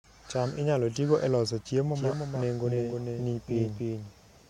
cham inyalo tigo e loso chiemo ma nengone ni piny